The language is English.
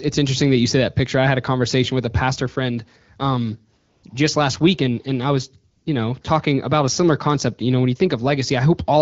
it's interesting that you say that picture. I had a conversation with a pastor friend um, just last week, and, and I was you know talking about a similar concept. You know, when you think of legacy, I hope all